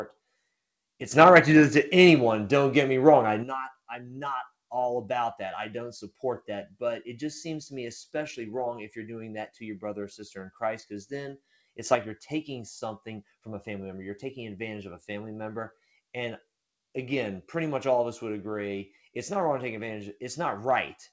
It's not right to do this to anyone. Don't get me wrong. I'm not. I'm not all about that. I don't support that, but it just seems to me especially wrong if you're doing that to your brother or sister in Christ because then it's like you're taking something from a family member. You're taking advantage of a family member. And again, pretty much all of us would agree it's not wrong to take advantage. It's not right.